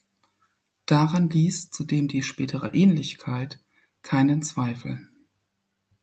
Daran ließ zudem die spätere Ähnlichkeit keinen Zweifel.